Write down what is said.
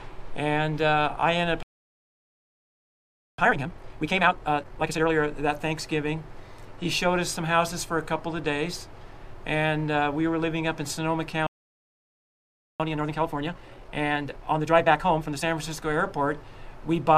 and uh, I ended up hiring him. We came out, uh, like I said earlier, that Thanksgiving. He showed us some houses for a couple of days. And uh, we were living up in Sonoma County in Northern California. And on the drive back home from the San Francisco airport, we bought